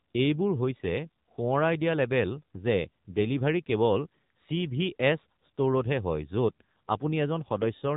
এইবোৰ হৈছে সোঁৱৰাই দিয়া লেবেল যে ডেলিভাৰী কেৱল চিভিএছ ষ্ট’ৰতহে হয়, য’ত আপুনি এজন সদস্যৰ